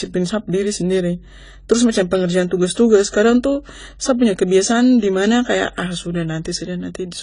disiplin sap diri sendiri trus macam pengerjaan tugas tugas kadang tuh sap kebiasaan dimana kaya ah sudah nanti sudah nanti sudah su